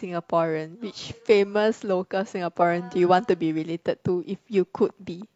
Singaporean which famous local Singaporean do you want to be related to if you could be